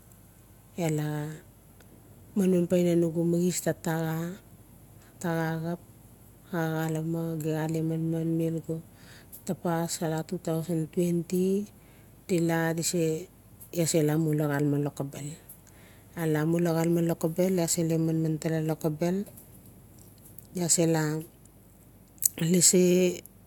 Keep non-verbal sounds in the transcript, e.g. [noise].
la manman paina nugu maxis ta taxa taxa xap a xalame le man man tapas ala two thou [noise] twenty di la di se ge se la mula lokobel iaa la mula xaslame lokobel iaa se la manman lokobel isa se la [noise] lasi